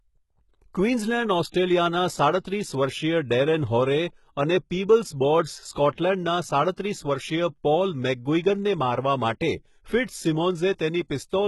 Queensland, ઓસ્ટ્રેલિયાના સાડત્રીસ વર્ષીય ડેરેન હોરે અને પીબલ્સ બોર્ડર્સ, સ્કોટલેન્ડના સડત્રીસ વર્ષીય પોલ મેકગુઇગનને મારવા માટે ફિટ્ઝસિમોન્સે તેની પિસ્તોલનો